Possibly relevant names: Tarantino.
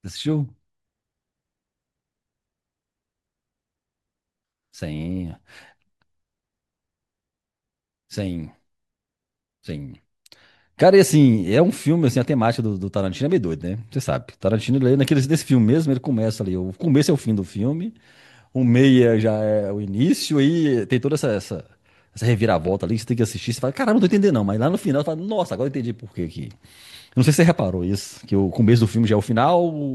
Você assistiu? Sim, sim, sim. Cara, e assim, é um filme, assim, a temática do, do Tarantino é meio doido, né? Você sabe. Tarantino, ele, naquele, nesse filme mesmo, ele começa ali. O começo é o fim do filme. O meia já é o início aí tem toda essa, essa, essa reviravolta ali que você tem que assistir. Você fala, caramba, não tô entendendo não. Mas lá no final você fala, nossa, agora eu entendi por quê que. Eu Não sei se você reparou isso, que o começo do filme já é o final, o